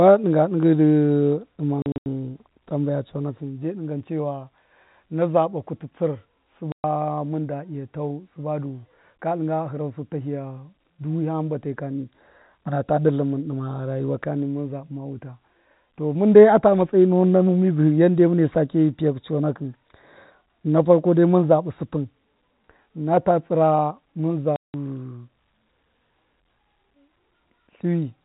dṫnga dingṫ dṫ dṫman tambaya chanakṫn je dṫngan chewa na zaba kutṫ tsṫr sṫba mun da iya tau subadu ka dṫganu a hṫran su tahiya duwṫehan hṫmbatai kani muna ta dṫ ltṫn mun dṫma rayuwa kani mun zaba wuṫi to, mun dai ata matsayi nuwun mun mizdṫhṫ yande mune sake pṫyakṫ chanakṫn na farka dai mun zabṫ sṫpṫm. nata itṫra mun zabṫ